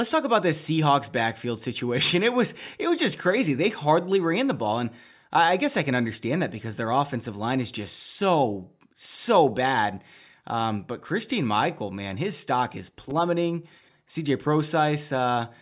let's talk about this Seahawks backfield situation. It was it was just crazy. They hardly ran the ball, and I, I guess I can understand that because their offensive line is just so so bad. Um, but Christine Michael, man, his stock is plummeting. CJ Prosise uh,